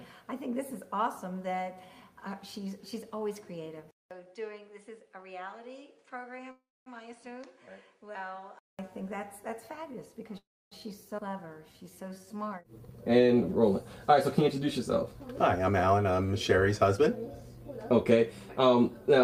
I think this is awesome that uh, she's she's always creative. So doing this is a reality program, I assume. Right. Well, I think that's that's fabulous because she's so clever. She's so smart. And rolling. All right. So can you introduce yourself? Hi, I'm Alan. I'm Sherry's husband. Okay. Um, now,